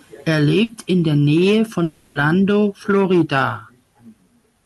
Er lebt in der Nähe von Orlando, Florida.